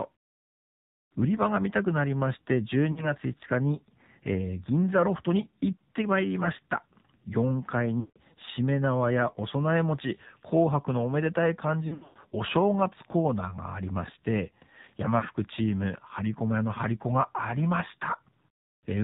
ト。売り場が見たくなりまして、12月5日に、えー、銀座ロフトに行ってまいりました。4階にしめ縄やお供え餅、紅白のおめでたい感じのお正月コーナーがありまして、山福チーム、張り子屋の張り子がありました。えー、